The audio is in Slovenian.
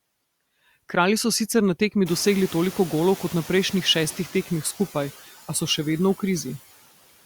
Kralji so sicer na tekmi dosegli toliko golov kot na prejšnjih šestih tekmah skupaj, a so še vedno v krizi.